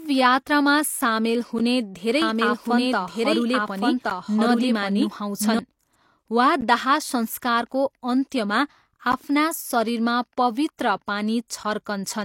शवयात्रामा सामेल हुने धेरै आफन्तहरूले पनि नदीमा नुहाउँछन् वा दाहसंस्कारको अन्त्यमा आफ्ना शरीरमा पवित्र पानी छर्कन्छन्।